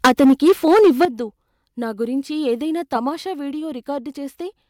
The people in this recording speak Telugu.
అతనికి ఫోన్ ఇవ్వొద్దు. నా గురించి ఏదైనా తమాషా వీడియో రికార్డ్ చేస్తే,